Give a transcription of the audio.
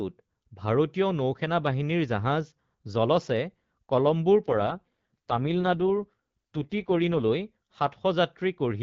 ভাৰতীয় নৌসেনা বাহিনীৰ জাহাজ জলছে কলম্বোৰ পৰা তামিলনাডুৰ টুটিকৰিণলৈ ৭০০ যাত্ৰী